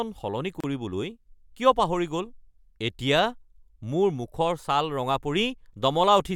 সলনি কৰিবলৈ কিয় পাহৰি গ'ল? এতিয়া মোৰ মুখৰ ছাল ৰঙা পৰি দমলা